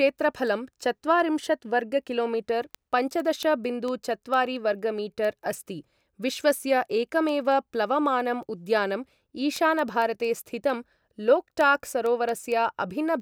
क्षेत्रफलं चत्वारिंशत् वर्ग किलो मीटर् पञ्चदश बिन्दु चत्वारि वर्गमीटर् अस्ति, विश्वस्य एकमेव प्लवमानं उद्यानम्, ईशानभारते स्थितं लोक्टाक् सरोवरस्य